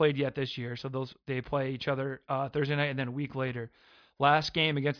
played yet this year, so those they play each other uh, Thursday night and then a week later. Last game against